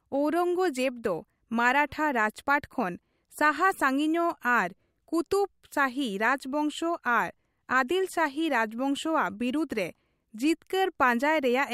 ᱳᱣᱨᱚᱝᱜᱚᱡᱮᱵᱽ ᱫᱚ ᱢᱟᱨᱟᱴᱷᱟ ᱨᱟᱡᱽᱯᱟᱴ ᱠᱷᱚᱱ ᱥᱟᱦᱟ ᱥᱟᱹᱜᱤᱧᱚᱜ ᱟᱨ ᱠᱩᱛᱩᱵᱽ ᱥᱟᱹᱦᱤ ᱨᱟᱡᱽ ᱵᱚᱝᱥᱚ ᱟᱨ ᱟᱫᱤᱞ ᱥᱟᱦᱤ ᱨᱟᱡᱵᱚᱝᱥᱚ ᱟᱜ ᱵᱤᱨᱩᱫᱷ ᱨᱮ ᱡᱤᱛᱠᱟᱹᱨ ᱯᱟᱸᱡᱟᱭ ᱨᱮᱭᱟᱜ